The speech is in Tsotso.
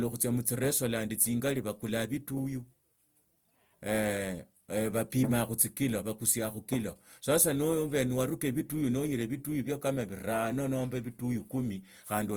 khutsia mutsi restaurant tsingali bakulaa biluyi bapimaa khutsikilo bakhusia khukilo sasa nabee waruka biliyo nuile biluyu bio kama birani nomba biluu kumi khandi